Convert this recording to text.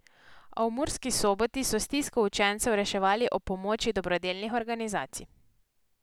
A v Murski Soboti so stisko učencev reševali ob pomoči dobrodelnih organizacij.